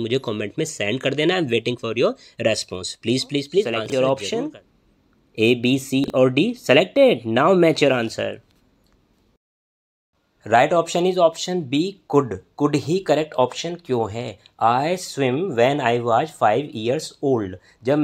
मुझे कमेंट में सेंड कर देना I am waiting for your response please please please select your option A B C और D selected now match your answer right option is option B could could ही correct option क्यों है I swim when I was five years old जब